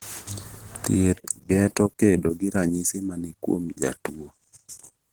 Thieth geto kedo gi ranyisi mani kuom jatuo